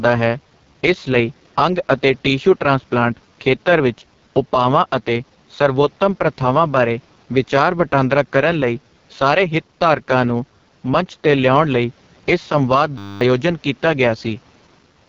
ਹੈ, ਇਸ ਲਈ ਅੰਗ ਅਤੇ ਟਿਸ਼ੂ ਟ੍ਰਾਂਸਪਲਾਂਟ ਖੇਤਰ ਵਿੱਚ ਉਪਾਵਾਂ ਅਤੇ ਸਰਵਉੱਤਮ ਪ੍ਰਥਾਵਾਂ ਬਾਰੇ ਵਿਚਾਰ ਵਟਾਂਦਰਾ ਕਰਨ ਲਈ ਸਾਰੇ ਹਿੱਤਧਾਰਕਾਂ ਨੂੰ ਮੰਚ ਤੇ ਲਿਆਉਣ ਲਈ ਇਸ ਸੰਵਾਦ ਦਾ ਆਯੋਜਨ ਕੀਤਾ ਗਿਆ ਸੀ।